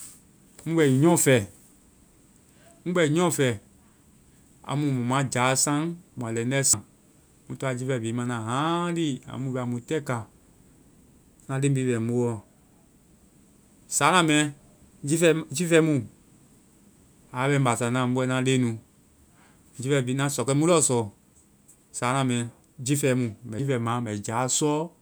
mu bɛ wi nyɔŋ fɛ. Mu bɛ nyɔŋ fɛ. Amu mua mua jaa saaŋ, mua lɛŋdɛ Mu toa jiifɛ bi ma na haaŋli amu mubɛa tɛkaa. Na leŋ bi bɛ ŋ boɔ. Sáana mɛ, jiifɛ mu-jiifɛ mu. A wa bɛ ŋ basa na. Ŋ bɛ na leŋnu. Jiifɛ bi, na sɔlɛ mu lɔɔ sɔ sáana mɛ, jiifɛ mu. Mɛ jiifɛ ma, mbɛ jáa sɔɔ.